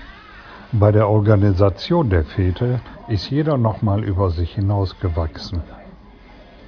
Bei der Organisation der Fete ist jeder noch mal über sich hinaus gewachsen.